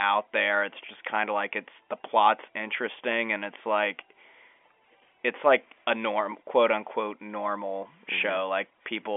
out there. It's just kind of like it's the plot's interesting and it's like it's like a norm quote unquote normal mm-hmm. show. Like people